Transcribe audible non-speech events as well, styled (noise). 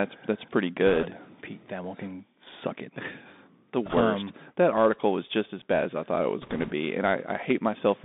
that's that's pretty good. God, Pete Thamel can suck it. (laughs) the worst. Um, that article was just as bad as I thought it was going to be, and I, I hate myself for